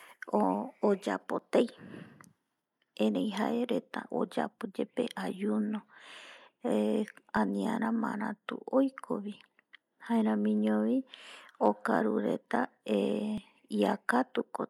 oyapo tei erei jae reta oyapo yepe ayuno aniara maratu oiko bi jaeramiño bi okaru reta, iakatu